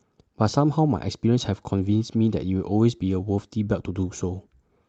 but somehow my experiences have convinced me that IT will always be A worthy the bet to do so